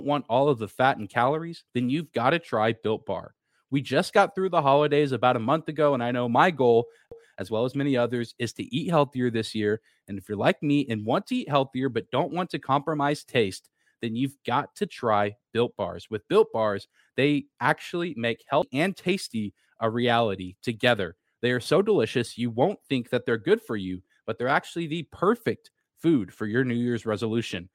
want all of the fat and calories? Then you've got to try Built Bar. We just got through the holidays about a month ago, and I know my goal, as well as many others, is to eat healthier this year. And if you're like me and want to eat healthier but don't want to compromise taste, then you've got to try Built Bars. With Built Bars, they actually make healthy and tasty a uh, reality together. They are so delicious, you won't think that they're good for you, but they're actually the perfect food for your New Year's resolution.